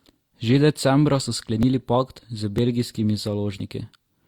Že decembra so sklenili pakt z belgijskimi založniki.